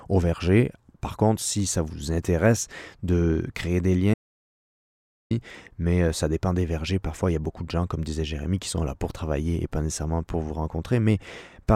au verger. Par contre, si ça vous intéresse de créer des liens, aussi, mais euh, ça dépend des vergers. Parfois, il y a beaucoup de gens, comme disait Jérémy, qui sont là pour travailler et pas nécessairement pour vous rencontrer. Mais